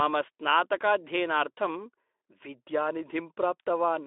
मम स्नातकाध्ययनार्थं विद्यानिधिं प्राप्तवान्।